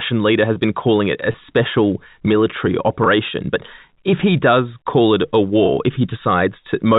Russian leader has been calling it a special military operation. But if he does call it a war, if he decides to